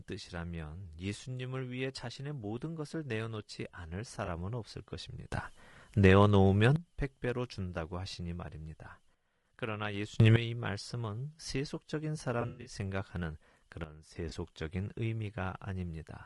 뜻이라면 예수님을 위해 자신의 모든 것을 내어놓지 않을 사람은 없을 것입니다. 내어놓으면 백배로 준다고 하시니 말입니다. 그러나 예수님의 이 말씀은 세속적인 사람들이 생각하는 그런 세속적인 의미가 아닙니다.